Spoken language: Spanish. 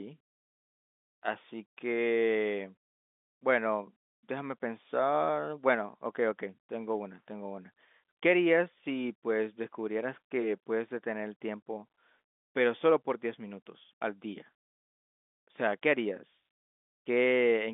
ti, así que, bueno, déjame pensar, bueno, ok, ok, tengo una, tengo una. ¿Qué harías si pues descubrieras que puedes detener el tiempo, pero solo por 10 minutos al día? O sea, ¿qué harías? ¿Qué, en